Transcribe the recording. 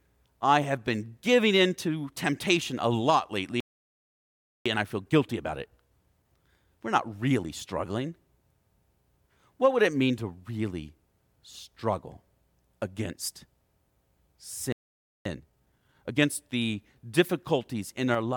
I have been giving in to temptation a lot lately and I feel guilty about it. We're not really struggling. What would it mean to really struggle against sin, against the difficulties in our lives that might